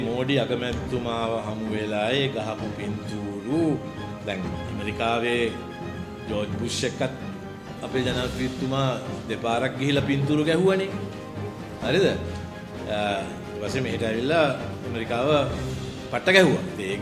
මෝඩි අගමැතිතුමාව හමු වෙලා ඒ ගහපු පින්තූරු දැන් ඇමරිකාවේ ජෝර්ජ් බුෂ් එකත් අපේ ජනපතිතුමා දෙපාරක් ගිහිලා පින්තූර ගැහුවනේ. හරිද? ඊපස්සේ මෙහෙට ඇවිල්ලා ඇමරිකාව පට්ට ගැහුවා.